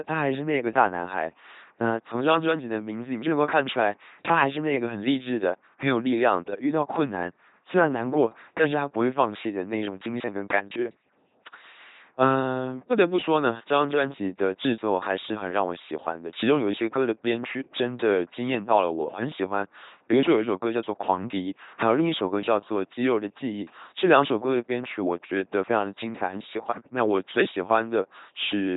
他还是那个大男孩。那从这张专辑的名字，你就能够看出来，他还是那个很励志的、很有力量的，遇到困难虽然难过，但是他不会放弃的那一种精神跟感觉。嗯，不得不说呢，这张专辑的制作还是很让我喜欢的。其中有一些歌的编曲真的惊艳到了我，很喜欢。比如说有一首歌叫做《狂迪》，还有另一首歌叫做《肌肉的记忆》。这两首歌的编曲我觉得非常的精彩，很喜欢。那我最喜欢的是